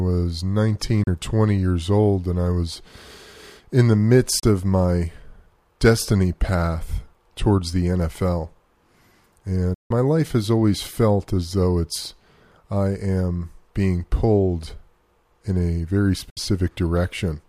was 19 or 20 years old, and I was in the midst of my destiny path towards the NFL. And my life has always felt as though it's I am being pulled in a very specific direction.